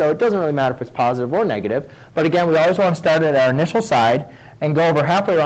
it doesn't really matter if it's positive or negative. But again, we always want to start at our initial side and go over halfway around